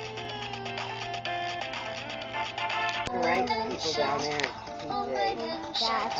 down there. I